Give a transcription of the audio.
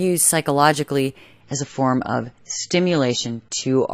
used psychologically as a form of stimulation to our